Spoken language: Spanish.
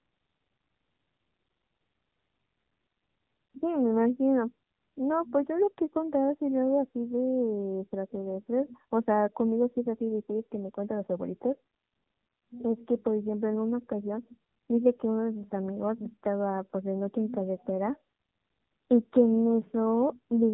Sí, me imagino. No, pues yo lo que he contado así luego así de extraterrestres, o sea, conmigo sí es así de historias que me cuentan los abuelitos. Es que, por ejemplo, en una ocasión dice que uno de sus amigos estaba por de noche en carretera y que en eso,